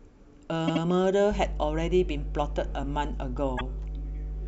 a murder had already been plotted a month ago